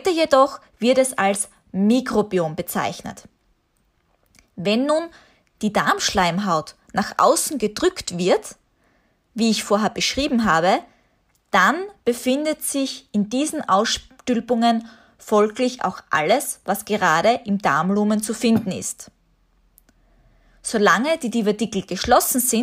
jedoch wird es als Mikrobiom bezeichnet. Wenn nun die Darmschleimhaut nach außen gedrückt wird, wie ich vorher beschrieben habe, dann befindet sich in diesen Ausstülpungen folglich auch alles, was gerade im Darmlumen zu finden ist. Solange die Divertikel geschlossen